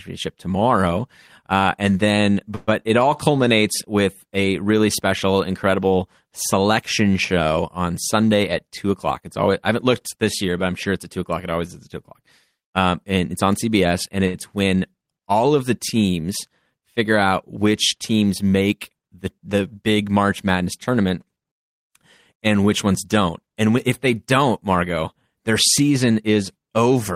championship tomorrow. Uh, and then, but it all culminates with a really special, incredible selection show on Sunday at two o'clock. It's always I haven't looked this year, but I'm sure it's at two o'clock. It always is at two o'clock, um, and it's on CBS, and it's when all of the teams figure out which teams make the the big March Madness tournament and which ones don't. And if they don't, Margot, their season is over.